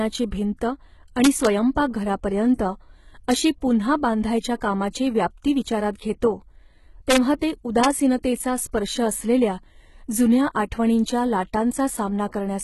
भिंत आणि स्वयंपाकघरापर्यंत अशी पुन्हा बांधायच्या कामाची व्याप्ती विचारात घेतो, तेव्हा ते उदासीनतेचा स्पर्श असलेल्या जुन्या आठवणींच्या लाटांचा सामना